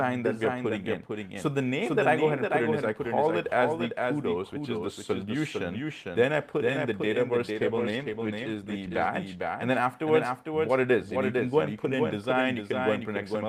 that design that we are putting in. So the name that I go ahead and put in is I call it as the kudos, which is the solution. Then I put in the Dataverse table name, which is the badge. And then afterwards, what it is. You know, you can go and put in design, you can go and put in XML